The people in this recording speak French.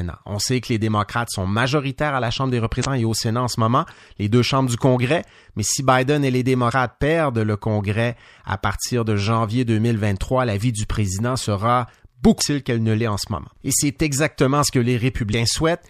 On sait que les démocrates sont majoritaires à la Chambre des représentants et au Sénat en ce moment, les deux chambres du Congrès, mais si Biden et les démocrates perdent le Congrès à partir de janvier 2023, la vie du président sera beaucoup difficile qu'elle ne l'est en ce moment. Et c'est exactement ce que les républicains souhaitent.